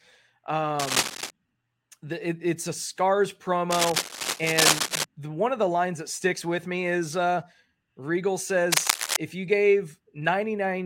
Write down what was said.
Um, the, it, it's a scars promo, and the, one of the lines that sticks with me is uh, Regal says, "If you gave 99